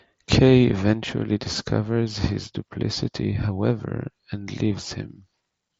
Kay eventually discovers his duplicity, however, and leaves him.